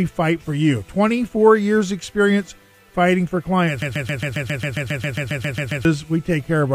fight for you. 24 years experience fighting for clients bonuses. We take care of